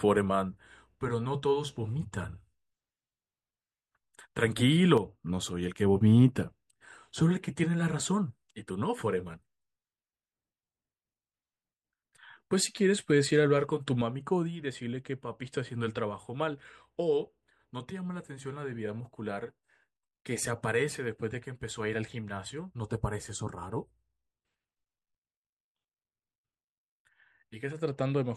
Foreman, pero no todos vomitan. Tranquilo, no soy el que vomita, solo el que tiene la razón, y tú no, Foreman. Pues si quieres puedes ir a hablar con tu mami Cody y decirle que papi está haciendo el trabajo mal, o ¿no te llama la atención la debilidad muscular que se aparece después de que empezó a ir al gimnasio? ¿No te parece eso raro? ¿Y qué está tratando de